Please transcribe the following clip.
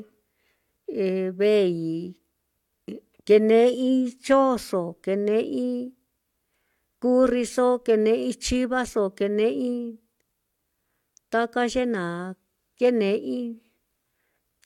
eh ve'ei kene'ei chonso, kene'ei kurriso, kene'ei chivaso, kene'ei taka ye naá, kene'ei